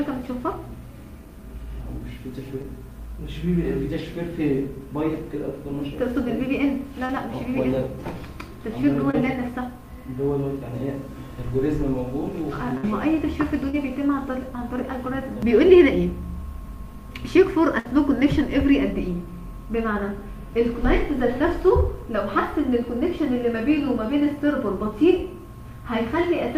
بتشفر مش في تشفير مش في تشفير في بايت كده افضل ماشي تقصد البي بي ان لا لا مش بي بي ان تشفير جوه النت نفسها جوه النت يعني ايه الجوريزم موجود آه، ما اي تشوير في الدنيا بيتم عن طريق عن طريق الجوريزم بيقول لي هنا ايه شيك فور اس نو كونكشن افري قد ايه بمعنى الكلاينت ذات نفسه لو حس ان الكونكشن اللي ما بينه وما بين السيرفر بطيء هيخلي